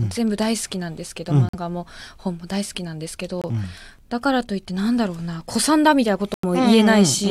全部大好きなんですけど、うん、漫画も本も大好きなんですけど、うん、だからといってなんだろうな子さんだみたいなことも言えないし、